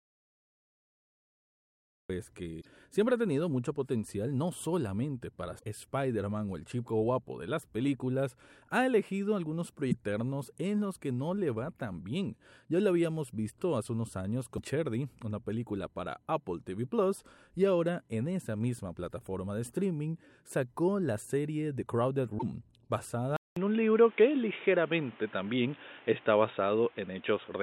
pues que siempre ha tenido mucho potencial, no solamente para Spider-Man o el chico guapo de las películas, ha elegido algunos proyectos alternos en los que no le va tan bien. Ya lo habíamos visto hace unos años con Cherdy, una película para Apple TV Plus, y ahora en esa misma plataforma de streaming sacó la serie The Crowded Room, basada en un libro que ligeramente también está basado en hechos